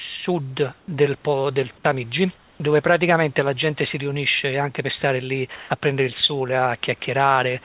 sud del, po- del Tamigi, dove praticamente la gente si riunisce anche per stare lì a prendere il sole, a chiacchierare,